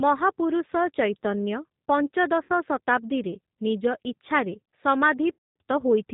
ମହାପୁରୁଷ ଚୈତନ୍ୟ, ପଞ୍ଚଦଶ ଶତାବ୍ଦୀରେ, ନିଜ ଇଚ୍ଛାରେ ସମାଧିପ୍ରାପ୍ତ ହୋଇଥିଲେ